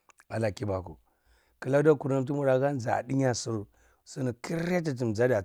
ala kibaku klaɗokur nam tmura hani za ɗinya sosai za ɗinya sir sni kret tn zaɗiya